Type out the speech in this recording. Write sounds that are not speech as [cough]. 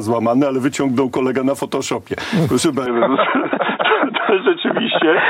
złamane, ale wyciągnął kolega na Photoshopie. Proszę bardzo. [laughs] [laughs] to rzeczywiście